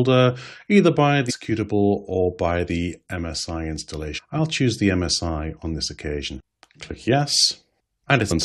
folder, either by executable or by the MSI installation I'll choose the MSI on this occasion. Click yes, and it's